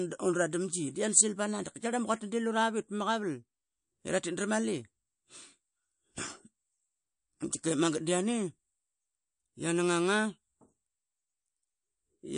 Undran damngi dap yiana sil bana dap ma quata de lura vit pama qaval i ratit dra mali. tkikep magat yiame dia na nganga